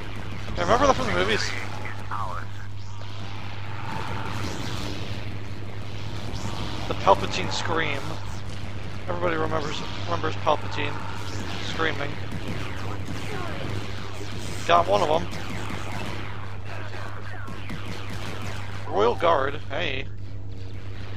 I remember that from the movies. Palpatine scream. Everybody remembers remembers Palpatine screaming. Got one of them. Royal Guard, hey.